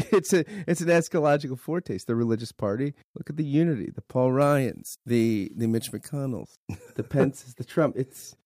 a it's an eschatological foretaste. The religious party. Look at the unity, the Paul Ryan's, the the Mitch McConnell's, the Pence's, the Trump. It's